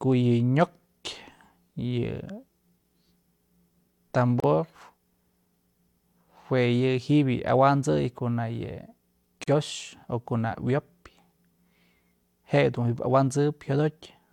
ko'o yë nyokë yë tambor jue yë ji'ib yë awansëy ko'o nak yë kyox ko'o nak wyopyë je'e dun ji'ib awansëp jyodotyë.